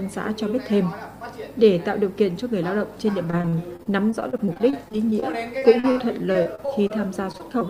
dân xã cho biết thêm, để tạo điều kiện cho người lao động trên địa bàn nắm rõ được mục đích, ý nghĩa cũng như thuận lợi khi tham gia xuất khẩu